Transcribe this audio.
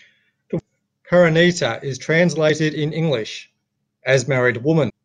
The "Parineeta" is translated in English as "married woman".